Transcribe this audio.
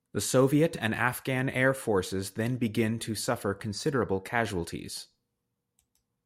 The Soviet and Afghan air forces then begin to suffer considerable casualties.